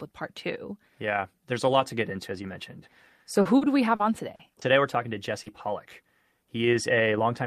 with part two. Yeah, there's a lot to get into, as you mentioned. So, who do we have on today? Today, we're talking to Jesse Pollak. He is a longtime